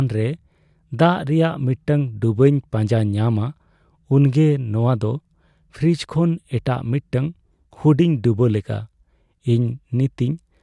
ᱨᱮ ᱫᱟᱜ ᱨᱮᱭᱟᱜ ᱢᱤᱫᱴᱟᱝ ᱰᱩᱵᱟᱹᱧ ᱯᱟᱸᱡᱟ ᱧᱟᱢᱟ, ᱩᱱᱜᱮ ᱱᱚᱣᱟ ᱫᱚ ᱯᱷᱨᱤᱡᱽ ᱠᱷᱚᱱ ᱮᱴᱟᱜ ᱢᱤᱫᱴᱟᱝ ᱦᱩᱰᱤᱧ ᱰᱩᱵᱟᱹ ᱞᱮᱠᱟ ᱾ ᱤᱧ ᱱᱤᱛᱤᱧ